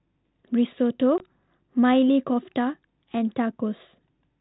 Risotto Maili Kofta and Tacos